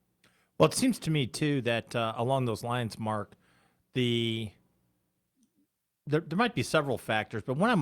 Well, it seems to me, too, that uh, along those lines, Marc, the there, there might be several factors, but one I